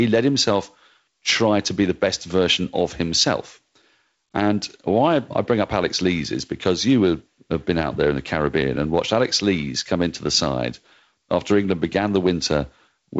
he let himself try to be the best version of himself. And why I bring up Alex Lees is because you have been out there in the Caribbean and watched Alex Lees come into the side after England began the winter